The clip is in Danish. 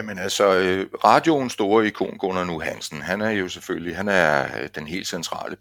Jamen altså, øh, radioens store ikon Gunnar Nu Hansen, han er jo selvfølgelig han er øh, den helt centrale